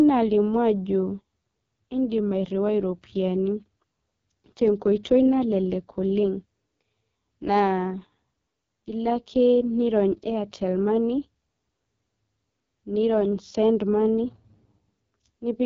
alimu ajo indim airiwai iropiyiani tenkoitoi nalelek oleng na ilo ake nirony[cs[ airtel money nirony send money nipik